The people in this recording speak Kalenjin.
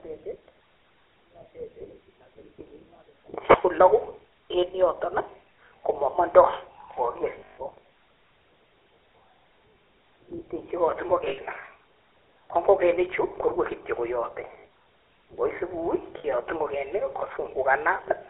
yotet kolaku ako mamando kokakikerchi ko , kikitekchi kot ngokenik , ko ngokenik chu korue kityo yotet ngoit subui keyatu ngokenik kuzungukanat